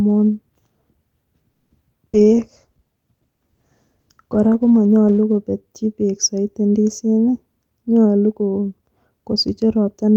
beek. Kora komonyolu kopetyi beek soiti ndisinik nyolu koo kosiche ropta